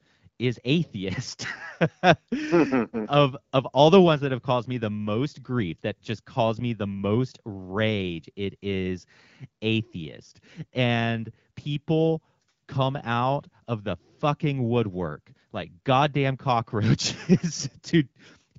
is atheist. of of all the ones that have caused me the most grief, that just caused me the most rage, it is atheist. And people come out of the fucking woodwork like goddamn cockroaches to